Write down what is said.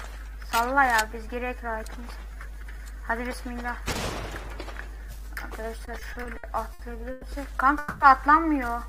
Salla ya biz girek rahatımız. Hadi bismillah. Arkadaşlar şöyle atlayabilirsek. Kanka atlanmıyor.